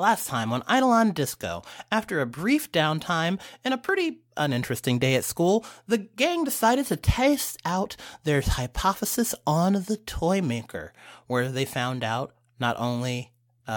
Last time on Eidolon Disco, after a brief downtime and a pretty uninteresting day at school, the gang decided to test out their hypothesis on the toy maker, where they found out not only